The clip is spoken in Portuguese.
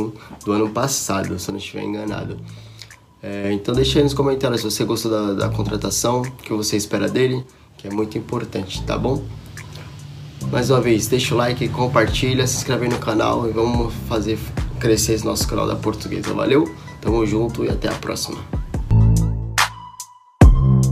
do ano passado, se eu não estiver enganado. É, então deixa aí nos comentários se você gostou da, da contratação, o que você espera dele, que é muito importante, tá bom? Mais uma vez, deixa o like, compartilha, se inscreve no canal e vamos fazer crescer esse nosso canal da portuguesa. Valeu, tamo junto e até a próxima.